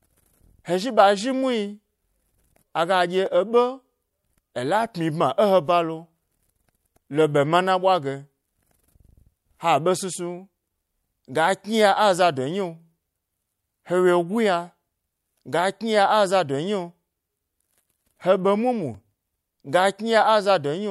he zhi ɓa zhi muhni aga ɗye eɓa ela pmyi bma e he ba lo, lo ɓe mana ɓwa ge, ha aɓe snu snu ga kniya aza do nyi'o he wyeguya ga kniya azado nyi'o, he ɓe mu mu, ga kni ya azado nyi'o,